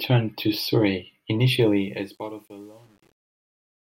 returned to Surrey, initially as part of a loan deal.